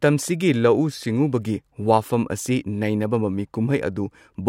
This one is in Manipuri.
ꯃꯇꯝꯁꯤꯒꯤ ꯂꯧꯎ ꯁꯤꯡꯎꯕꯒꯤ ꯋꯥꯐꯝ ꯑꯁꯤ ꯅꯩꯅꯕ ꯃꯃꯤꯀꯨꯝꯍꯩ ꯑꯗꯨ